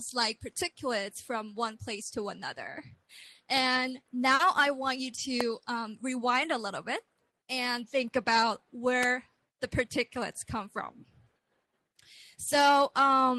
like particulates from one place to another. And now I want you to um, rewind a little bit and think about where the particulates come from. So um,